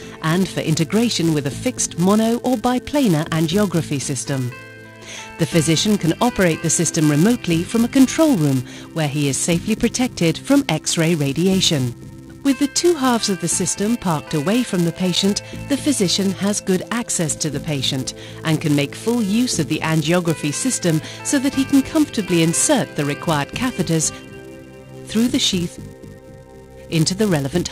and for integration with a fixed mono or biplanar angiography system. The physician can operate the system remotely from a control room where he is safely protected from X-ray radiation. With the two halves of the system parked away from the patient, the physician has good access to the patient and can make full use of the angiography system so that he can comfortably insert the required catheters through the sheath into the relevant